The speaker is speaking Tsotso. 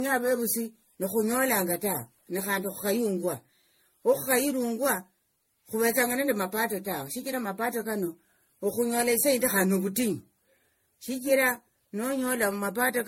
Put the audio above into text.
avevusi ne khunyolanga tawe ne khandi khukhayungwa hukhukhayirungwa khuvetsanga nende mapato tawe shichira mapato kano okhunyola esaa yindi khandi novutinyu shichira nonyola mapato